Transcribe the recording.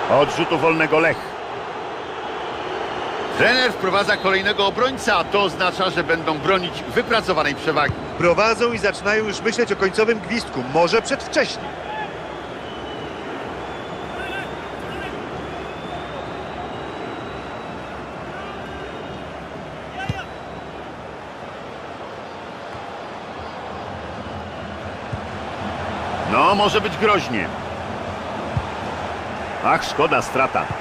Odrzutu wolnego Lech. Trener wprowadza kolejnego obrońca, a to oznacza, że będą bronić wypracowanej przewagi. Prowadzą i zaczynają już myśleć o końcowym gwizdku, może przedwcześnie. No, może być groźnie. Ach, szkoda strata.